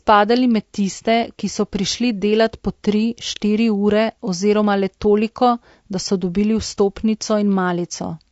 spadali med tiste, ki so prišli delat po tri, štiri ure oziroma le toliko, da so dobili vstopnico in malico.